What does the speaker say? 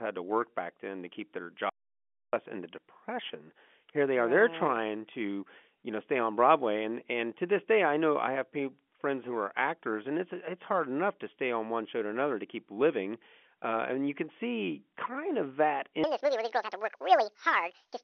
had to work back then to keep their jobs, less in the depression. Here they are; right. they're trying to you know, stay on Broadway. And and to this day, I know I have friends who are actors, and it's it's hard enough to stay on one show to another to keep living. Uh, and you can see kind of that in this movie where these girls had to work really hard to